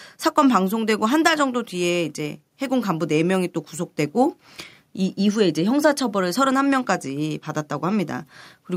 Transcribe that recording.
사건 방송되고 한 달 정도 뒤에 이제 해군 간부 4명이 또 구속되고 이 이후에 이제 형사 처벌을 31명까지 받았다고 합니다.